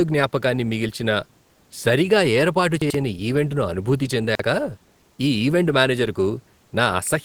జ్ఞాపకాన్ని మిగిల్చిన సరిగా ఏర్పాటు చేయని ఈవెంట్ను అనుభూతి చెందాక ఈ ఈవెంట్ మేనేజర్కు నా